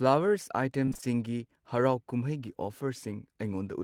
flowers ꯑꯥꯏꯇꯦꯝꯁꯤꯡꯒꯤ ꯍꯔꯥꯎ ꯀꯨꯝꯍꯩꯒꯤ ꯑꯣꯐꯔꯁꯤꯡ ꯑꯩꯉꯣꯟꯗ